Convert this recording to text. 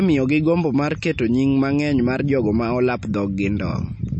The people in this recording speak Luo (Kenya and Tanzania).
osemiyogi gombo mar keto nying� mang�eny mar jogo ma olap dhog-gi ndong'